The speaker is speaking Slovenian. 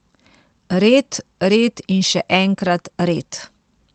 Red, red in še enkrat red.